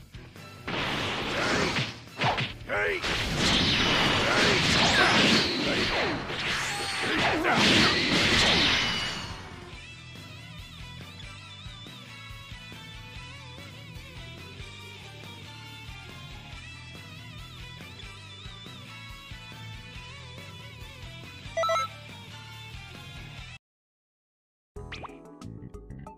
Hey!